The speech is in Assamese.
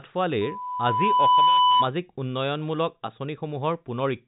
আথৱালেৰ আজি অসমৰ সামাজিক উন্নয়নমূলক আঁচনিসমূহৰ পুনৰীক্ষণ